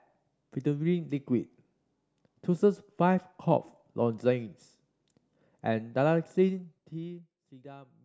Phenylephrine Liquid Tussils five Cough Lozenges and Dalacin T Clindamycin